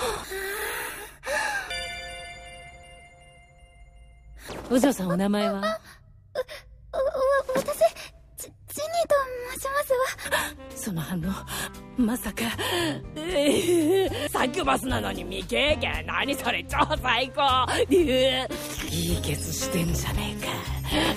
お嬢さんお名前はわ私ジジニーと申しますわその反応まさか、サキュバスなのに未経験何それ超最高、いいケツしてんじゃねえ